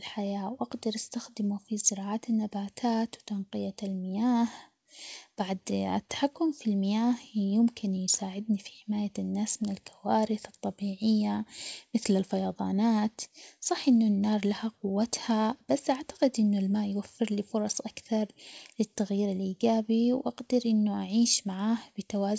الحياة ،وأقدر استخدمه في زراعة النباتات، وتنقية المياه، بعد التحكم في المياه يمكن يساعدني في حماية الناس من الكوارث الطبيعية، مثل الفيضانات ،صح إن النار لها قوتها بس أعتقد إن الماء يوفر لي فرص أكثر للتغيير الإيجابي، وأقدر إنه أعيش معاه بتوازن